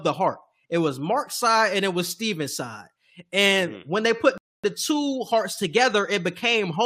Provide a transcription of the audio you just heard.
the heart it was mark's side and it was steven's side and mm-hmm. when they put the two hearts together it became